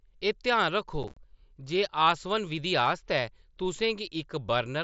एह्‌‌ ध्यान रक्खो जे आसवन विधी आस्तै तुसें गी इक बर्नर